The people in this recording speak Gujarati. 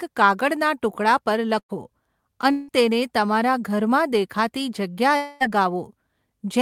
કાગળના ટુકડા પર લખો તેને તમારા ઘરમાં દેખાતી જગ્યાએ લગાવો,